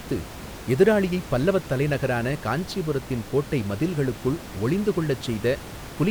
மறைத்து' எதிராளியைப் பல்லவத் தலைநகரான காஞ்சிபுரத்தின் கோட்டை மதில்களுக்குள் ஒளிந்து கொள்ளச் செய்த